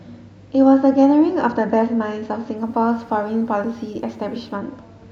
it was a gathering of the best minds of Singapore's foreign policy establishment